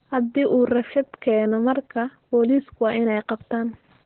Haddii uu rabshad keeno markaa booliisku waa inay qabtaan